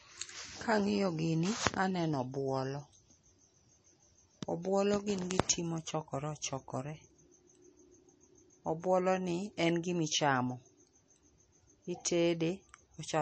Kang'iyo gini, aneno obwolo. Obwolo gin gi ti mochokore ochokore. Obwolo ni en gi ma ichamo. Itede, ochalo